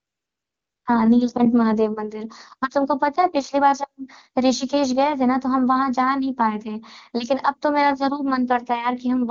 हाँ नीलकंठ महादेव मंदिर और तुमको पता है पिछली बार जब हम ऋषिकेश गए थे ना तो हम वहां जा नहीं पाए थे लेकिन अब तो मेरा जरूर मन करता है यार कि हम